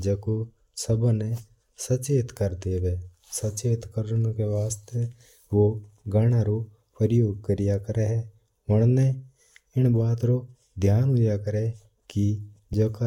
कि बूँ सब ना सचेत कर देवा है। बाँ गाना रू उपयोग कराया करां है वण ना इन बात रू ध्यान रिया करां है। कि जका